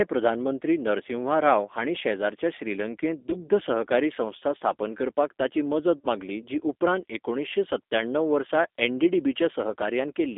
प्रधानमंत्री नरसिंहा राव हांणी शेजराच्या श्रीलंकेंत दुग्ध सहकारी संस्था स्थापन करपाक ताची मजत मागली जी उपरांत एकुणीसशें सत्त्याणव वर्सा एनडीडीबीच्या सहकार्यान केल्ली.